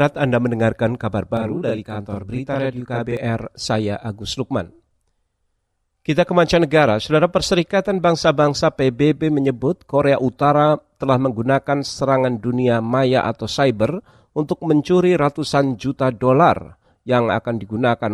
Barat Anda mendengarkan kabar baru dari kantor Berita Radio KBR, saya Agus Lukman. Kita ke mancanegara, Saudara Perserikatan Bangsa-Bangsa PBB menyebut Korea Utara telah menggunakan serangan dunia maya atau cyber untuk mencuri ratusan juta dolar yang akan digunakan